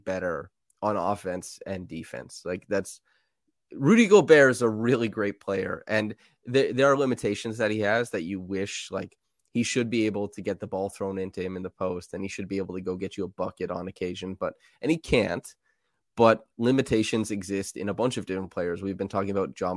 better on offense and defense. Like that's Rudy Gobert is a really great player. And th- there are limitations that he has that you wish, like, he should be able to get the ball thrown into him in the post and he should be able to go get you a bucket on occasion but and he can't but limitations exist in a bunch of different players we've been talking about Ja